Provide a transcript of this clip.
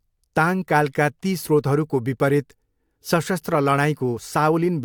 ताङ कालका ती स्रोतहरूको विपरीत सशस्त्र लडाइँको साओलिन